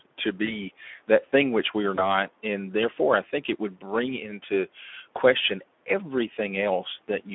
to be that thing which we are not, and therefore, I think it would bring into question everything else that you